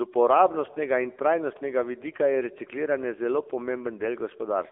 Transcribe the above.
uporabnostnega in trajnostnega vidika je recikliranje zelo pomemben del gospodarstva.